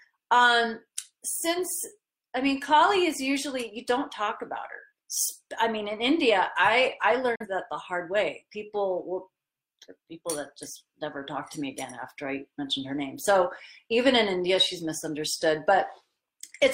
Um, since, I mean, Kali is usually, you don't talk about her. I mean, in India, I, I learned that the hard way. People will, people that just never talk to me again after I mentioned her name. So even in India, she's misunderstood. But it's